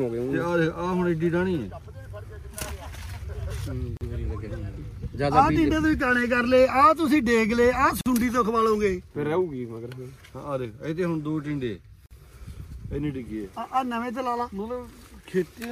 ਹੋ ਗਏ ਆ ਆ ਹੁਣ ਏਡੀ ਡਾਣੀ ਹੈ ਜਿਆਦਾ ਟਿੰਡੇ ਤੁਸੀਂ ਕਾਣੇ ਕਰ ਲਏ ਆ ਤੁਸੀਂ ਡੇਗ ਲਏ ਆ ਸੁੰਡੀ ਤੋਂ ਖਵਾ ਲੋਗੇ ਫੇਰ ਰਹੂਗੀ ਮਗਰ ਆ ਦੇਖ ਇਹ ਤੇ ਹੁਣ ਦੋ ਟਿੰਡੇ ਇਹ ਨਹੀਂ ਡਿੱਗੀ ਆ ਨਵੇਂ ਤੇ ਲਾ ਲਾ ਮਤਲਬ ਖੇਤੀ